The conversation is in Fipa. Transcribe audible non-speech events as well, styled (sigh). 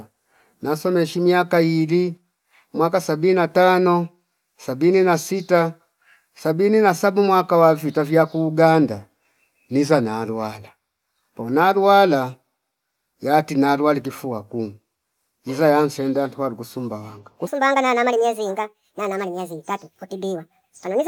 nasomeshi miaka ili mwaka sabini na tano, sabini na sita. sabini na saba mwaka wa vita kuuganda niza naluwala pona luwala yati naruwali kifu waku iza yansenda ntuwa ruku Sumbwanga ko Sumbawanga nayanama linye zinga nayanama linyezi itatu kutibiwa (noise) panoniza